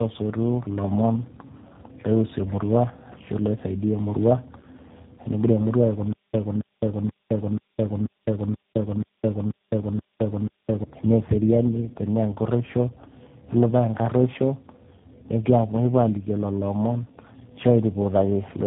losotu lomon laiusu emurua ashu laisaidia emurua enegira emurua aikunari tenaa eseriani tenengureisho ,tenengaruoisho, na kepuo alikio lolo omon asu airiportaki